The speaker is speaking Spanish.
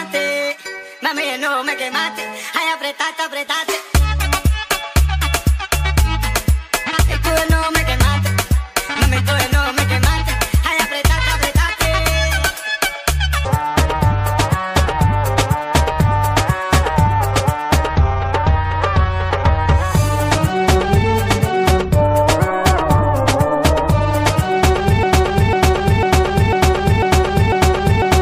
mami, no me apretata, apretata.